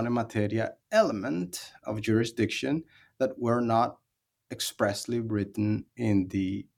materiae element of jurisdiction that were not expressly written in the